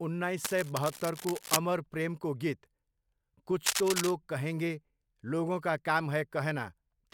उन्नाइस सय बहत्तरको अमर प्रेमको गीत 'कुछ तो लोग कहेंगे लोगोंका काम है कहना'